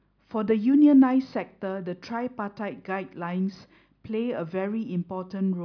for the unionised sector the tripartite guidelines play a very important